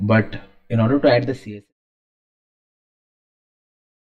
but in order to add the CSS codes we'll use the WordPress customizer